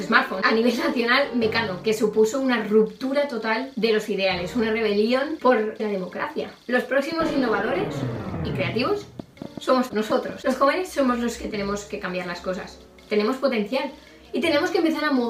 smartphones. A nivel nacional, Mecano, que supuso una ruptura total de los ideales, una rebelión por la democracia. Los próximos innovadores y creativos somos nosotros. Los jóvenes somos los que tenemos que cambiar las cosas. Tenemos potencial. Y tenemos que empezar a